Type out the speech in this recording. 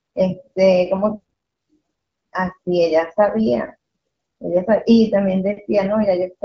Este, como así, ella sabía, Ella sa- y también decía, no, ya yo